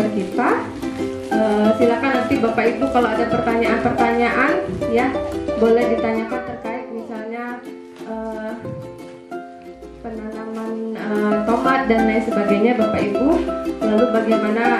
kita. E, silakan nanti Bapak Ibu kalau ada pertanyaan-pertanyaan ya boleh ditanyakan terkait misalnya e, penanaman uh, tomat dan lain sebagainya Bapak Ibu lalu bagaimana